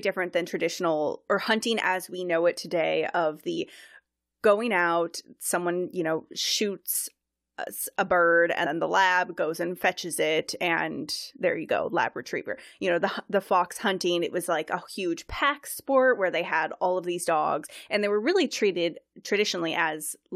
different than traditional or hunting as we know it today of the going out, someone, you know, shoots a, bird and then the lab goes and fetches it and there you go lab retriever you know the the fox hunting it was like a huge pack sport where they had all of these dogs and they were really treated traditionally as